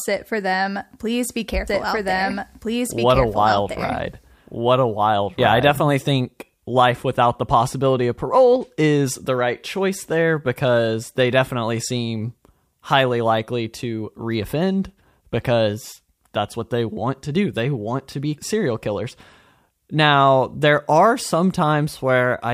sit for them, please be careful out there. What a wild ride. Yeah, I definitely think life without the possibility of parole is the right choice there because they definitely seem highly likely to reoffend because that's what they want to do. They want to be serial killers. Now, there are some times where I